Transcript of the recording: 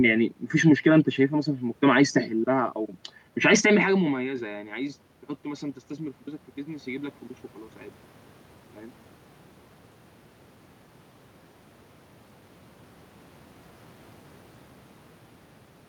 يعني مفيش مشكله انت شايفها مثلا في المجتمع عايز تحلها او مش عايز تعمل حاجه مميزه يعني عايز تحط مثلا تستثمر فلوسك في بيزنس يجيب لك فلوس وخلاص عادي فاهم